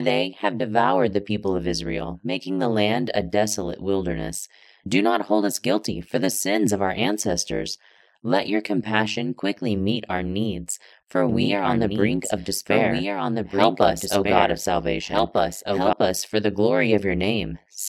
they have devoured the people of Israel, making the land a desolate wilderness. Do not hold us guilty for the sins of our ancestors. Let your compassion quickly meet our needs, for we are on the brink of despair. Help us, O God of salvation. Help us for the glory of your name.